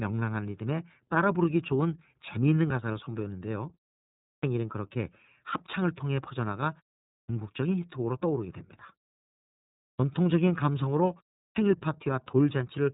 명랑한 리듬에 따라 부르기 좋은 재미있는 가사를 선보였는데요. 생일은 그렇게 합창을 통해 퍼져나가 전국적인 히트곡으로 떠오르게 됩니다. 전통적인 감성으로 생일 파티와 돌잔치를